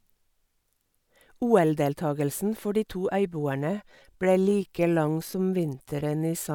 OL-deltagelsen for de to øyboerne ble like lang som vinteren i